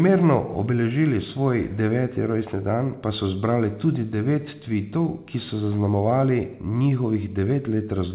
primerno obeležili svoj deveti rojstni dan, pa so zbrali tudi devet tvitov, ki so zaznamovali njihovih devet let